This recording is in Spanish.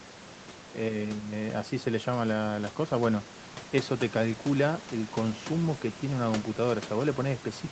eh, eh, así se le llama la- las cosas. Bueno, eso te calcula el consumo que tiene una computadora. O sea, vos le ponés